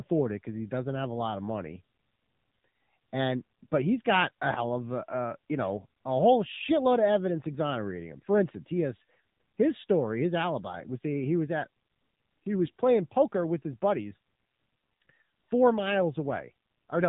afford it because he doesn't have a lot of money. And but he's got a hell of a, uh, you know a whole shitload of evidence exonerating him. For instance, he has his story, his alibi was the he was at he was playing poker with his buddies four miles away, or no,